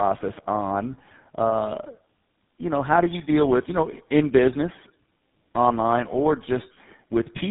process on, uh, you know, how do you deal with you know in business online or just with